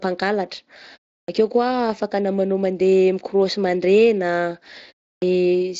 mpangalatra, akeo koa afaka namanao mandeha mikrôsy mandraigna de